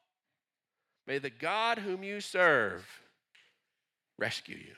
may the God whom you serve rescue you.